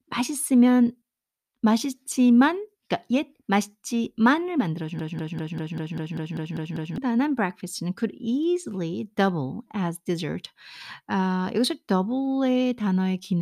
맛있으면 맛있지만 그러니까 yet 맛있지만을 만들어주는 간단한 breakfast는 could easily double as dessert. 아, 여기서 double의 단어의